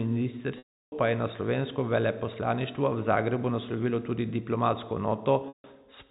ministrstvo pa je na slovensko veleposlaništvo v Zagrebu naslovilo tudi diplomatsko noto s